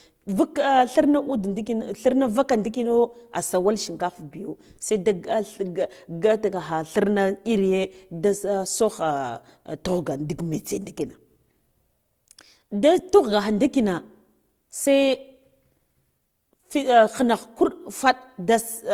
vuk thirne ude ndikiro thirne vaka ndi kiro asawal shinkafi biyo seda gatakha iriye da sogha tughga ndik mitsa ndikina da tughga irina se khine khikiraɗ wufaɗ da sa